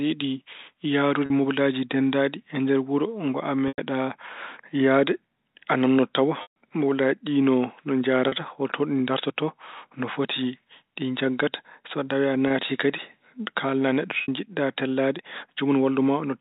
yiɗi yahrude mobelaaji ndenndaaɗi e nder wuro ngo a meeɗaa yahde, a naamnoto tawa mobelaaji ɗi no yahrata, holton ɗi ndartato, no foti ɗi njaggata. So tawi aɗa naati kadi kaalna neɗɗo to njiɗɗa tellaade, joomun wallu no